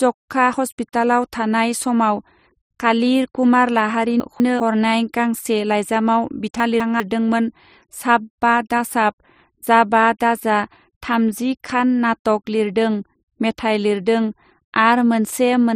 जखखा हस्पिटालाव थानाय समाव काली कुमार लाहारीनो हरनाय गांसे लाइजामआव बिथाडा लिरदोंमोन साब बा दासाब, जाबा दाजा थामजि खान नाटक लिरदों, मेथाय लिरदों, आर मोनसे